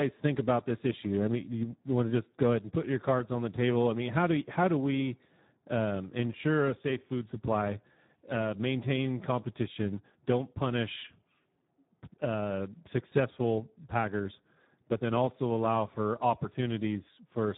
guys think about this issue? I mean, you, you want to just go ahead and put your cards on the table. I mean, how do how do we um, ensure a safe food supply, uh, maintain competition, don't punish uh, successful packers, but then also allow for opportunities for